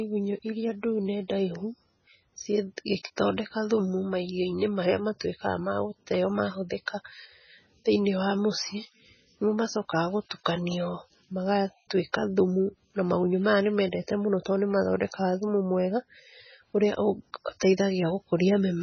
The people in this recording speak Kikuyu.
igunyũ irĩa ndune ndaihu cigĩthondeka thumu mairio-inĩ marĩa matuĩkaga magũteyo mahũthĩka thĩiniĩ wa mũciĩ, nĩmomacokaga gũtukanio magatuĩka thumu. Magunyo maya nĩmendete mũno tondũ nĩmathondekaga thumu mwega ũrĩa ũteithagia gũkũria